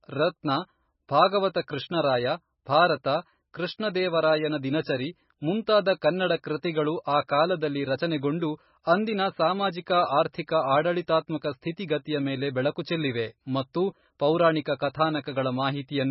ರತ್ನ, ಭಾಗವತ ಕೃಷ್ಣ ರಾಯ, ಭಾರತ, ಕೃಷ್ಣ ದೇವರಾಯನ ದಿನಚರಿ, ಮುಂತಾದ ಕನ್ನಡ ಕೃತಿಗಳು ಆ ಕಾಲದಲ್ಲಿ ರಚನೆಗೊಂಡು ಅಂದಿನ ಸಾಮಾಜಿಕ ಆರ್ಥಿಕ ಆಡಳಿತಾತ್ಮಕ ಸ್ಥಿತಿಗತಿಯ ಮೇಲೆ ಬೆಳಕು ಚೆಲ್ಲಿವೆ, ಮತ್ತು ಪೌರಾಣಿಕ ಕಥಾನಕಗಳ ಮಾಹಿತಿಯನ್ನೂ